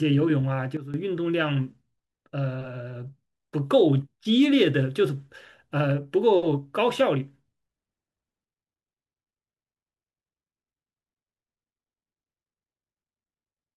些游泳啊，就是运动量呃不够激烈的，就是呃不够高效率。